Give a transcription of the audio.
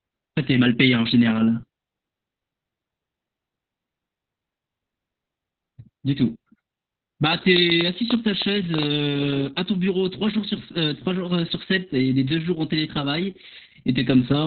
Après, t'es mal payé en général. Du tout. Bah, t'es assis sur ta chaise euh, à ton bureau trois jours sur, euh, trois jours euh, sur 7 et les deux jours en télétravail. Et t'es comme ça